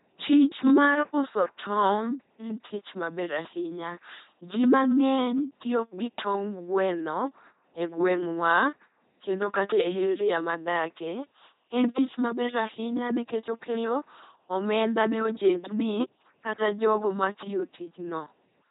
Tich mar uso tong' en tich maber ahinya. Ji mang'eny tiyo gi tong' gweno e gweng'wa kendo kata e heria madakie. En tich maber ahinya nikech okelo omenda ne ojendni kata jogo matiyo tijno.